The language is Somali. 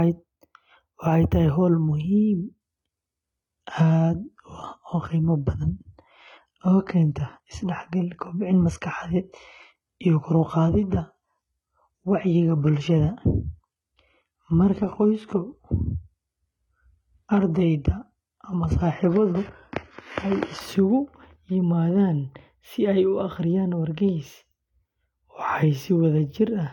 waxay tahay hawl aad u qiimo badan oo keenta is-dhexgal, kobcin maskaxeed, iyo kor u qaadidda wacyiga bulshada; marka qoysaska, ardayda, ama saaxiibadu ay isugu yimaadaan si ay u akhriyaan wargeys, waxay si wadajir ah